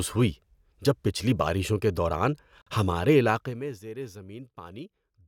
ہوئی جب پچھلی بارشوں کے دوران ہمارے علاقے میں زیر زمین پانی